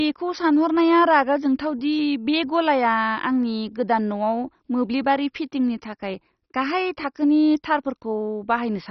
बेखौ सानहरनाया रागा जोंथाव दि बे गलाया आंनि गोदान न'आव मोब्लिबारि फिटिंनि थाखाय गाहाय थाखोनि थारफोरखौ बाहायनो